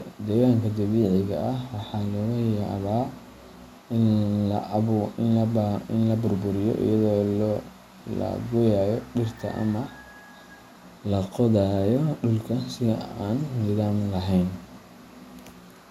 deegaanka dabiiciga ah waxaa laga yaabaa in la burburiyo iyadoo la gooyayo dhirta ama la qodayo dhulka si aan nidaam lahayn,